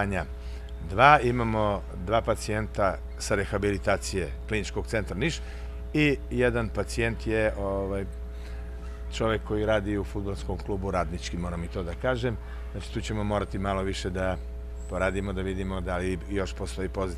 banja dva, imamo dva pacijenta sa rehabilitacije kliničkog centra Niš i jedan pacijent je ovaj, čovek koji radi u futbolskom klubu Radnički, moram i to da kažem. Znači tu ćemo morati malo više da poradimo, da vidimo da li još postoji